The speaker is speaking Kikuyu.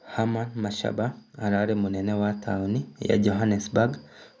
Herman Mashaba ararĩ mũnene wa taũni wa Johannesburg